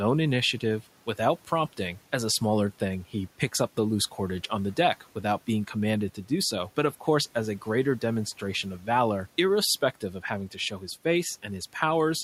own initiative without prompting. As a smaller thing, he picks up the loose cordage on the deck without being commanded to do so, but of course, as a greater demonstration of valor, irrespective of having to show his face and his powers,